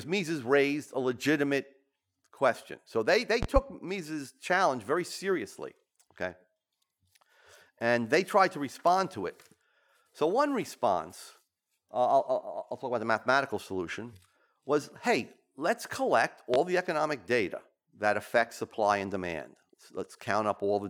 Mises raised a legitimate question. So they they took Mises' challenge very seriously. Okay. And they tried to respond to it so one response, uh, I'll, I'll talk about the mathematical solution, was hey, let's collect all the economic data that affects supply and demand. Let's count up all the